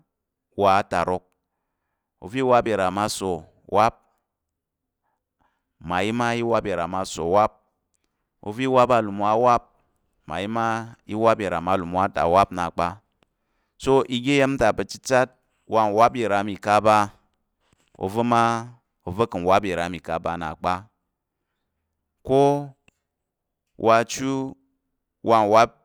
wa atarok. ova i wap ìram aso wap, mmayi ma i wap ìram aso wap, ova̱ wap alemwa wap mmayi, ma yi ma i wap ìram alemwa ta wap nna kpa so oga iya̱m pa̱ chichat wa nwap ìram ikaba, ova̱ ma ova̱ ka̱ nwap ìram ìkaba nna kpa, ko wa chu, wa nwap